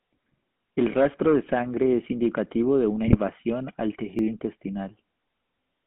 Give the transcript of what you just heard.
El rastro de sangre es indicativo de una invasión al tejido intestinal.